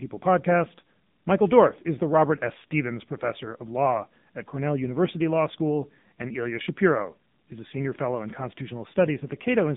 People podcast. Michael Dorf is the Robert S. Stevens Professor of Law at Cornell University Law School, and Ilya Shapiro is a Senior Fellow in Constitutional Studies at the Cato